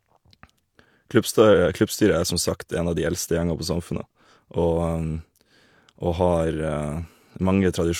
klubbstø Klubbstyret er som sagt en av de eldste gjengene på Samfundet, og og har mange tradisjoner.